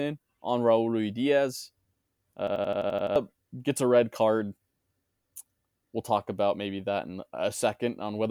in on Raúl Ruidíaz. Uh, up, gets a red card. We'll talk about maybe that in a second on whether